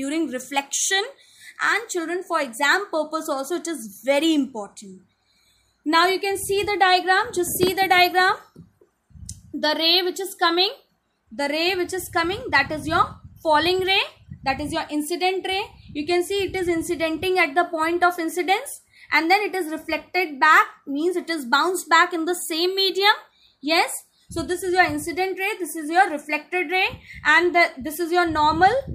during reflection and children for exam purpose also it is very important. Now you can see the diagram. Just see the diagram. The ray which is coming. The ray which is coming that is your falling ray. That is your incident ray. You can see it is incidenting at the point of incidence and then it is reflected back means it is bounced back in the same medium. Yes. So this is your incident ray, this is your reflected ray and the, this is your normal.